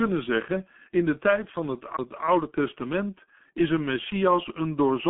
kunnen zeggen, in de tijd van het Oude Testament is een Messias een door